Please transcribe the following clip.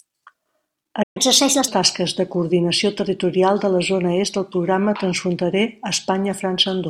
Exerceix les tasques de coordinació territorial de la zona est del Programa transfronterer Espanya-França-Andorra.